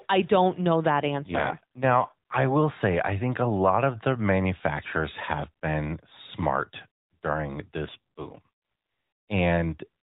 I don't know that answer. Yeah. Now, I will say, I think a lot of the manufacturers have been smart during this boom and